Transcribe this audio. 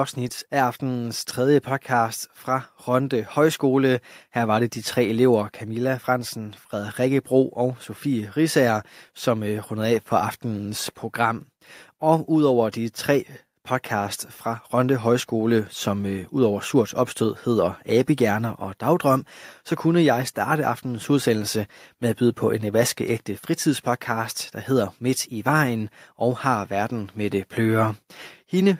afsnit af aftenens tredje podcast fra Ronde Højskole. Her var det de tre elever, Camilla Fransen, Frederikke Bro og Sofie Risager, som øh, rundede af på aftenens program. Og udover de tre podcast fra Ronde Højskole, som øh, ud over Surs opstød hedder Abigerner og Dagdrøm, så kunne jeg starte aftenens udsendelse med at byde på en vaskeægte fritidspodcast, der hedder Midt i vejen og har verden med det pløre. Hende